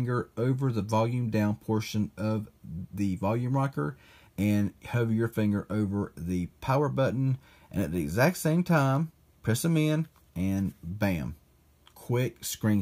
finger over the volume down portion of the volume rocker and hover your finger over the power button. And at the exact same time, press them in and bam, quick